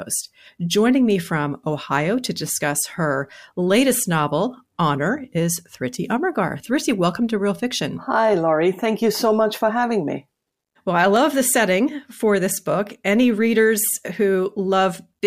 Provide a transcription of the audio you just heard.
Post. Joining me from Ohio to discuss her latest novel, honor is Thrity Umrigar. Thrity, welcome to Real Fiction. Hi, Laurie. Thank you so much for having me. Well, I love the setting for this book. Any readers who love